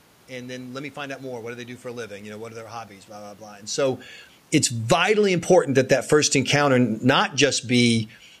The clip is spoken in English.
and then let me find out more. What do they do for a living? You know, what are their hobbies? Blah blah blah. And so, it's vitally important that that first encounter not just be